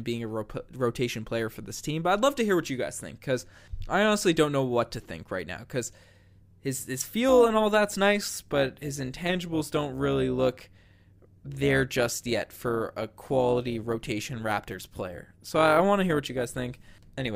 being a ro- rotation player for this team. But I'd love to hear what you guys think because I honestly don't know what to think right now because his his feel and all that's nice, but his intangibles don't really look there just yet for a quality rotation Raptors player. So I, I want to hear what you guys think. Anyways,